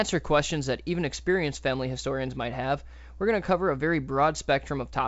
answer questions that even experienced family historians might have, we're going to cover a very broad spectrum of